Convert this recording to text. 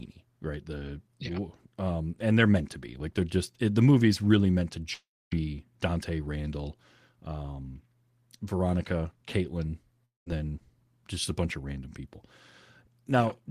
zany, right? The yeah. Um, and they're meant to be like they're just it, the movie's really meant to just be Dante Randall, um, Veronica, Caitlin, then just a bunch of random people. Now